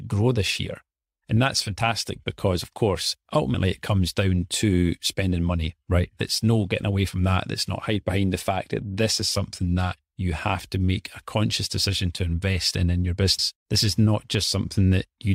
grow this year. And that's fantastic because, of course, ultimately it comes down to spending money, right? It's no getting away from that. That's not hide behind the fact that this is something that you have to make a conscious decision to invest in in your business. This is not just something that you